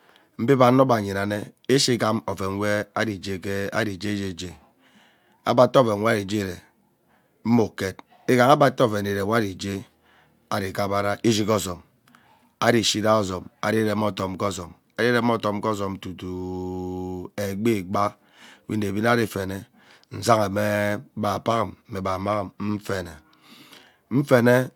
ubib ano gbaa anyiname oven gbe ari jeghee oven jegeje eree mme uket nghaha agbe ataa oven ire nwari ighea ari ighabara ishig uson ari ighabara ishig uson ari ishizai ozon ari rem odom gheezom ari ram odom ghee ozom tutuooo egbee igbag we ineri anari ifene nsagha mme be apagham mme gbe amagham nfene. nfene